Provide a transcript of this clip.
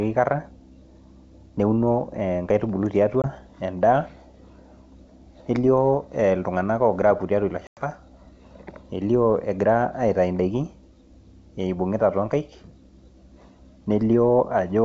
kikara, neuno inkaitubulu tiatua aa edaa nelio iltung'anak ogira apuopuo tiatua ilo elio egira aitayu idaikin ibung'ita too nkaik, nelio